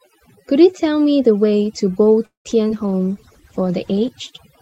could you tell me the way to Bo Tien Home for the Aged